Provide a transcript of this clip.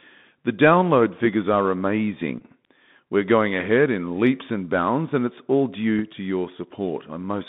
The download figures are amazing. We're going ahead in leaps and bounds, and it's all due to your support. I'm most